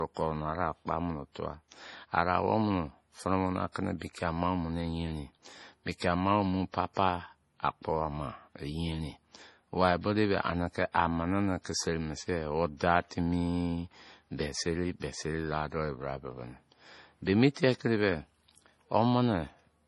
kon ware gba mu tuwa kala awobo no ne komu beke ama mu ke yerin beke ama mu pai-pai akpo am yerin wi bo de ba aneke amene ne ke seri mo se wo da timi be seri be seri la do bra ke be se ne tekiri me omene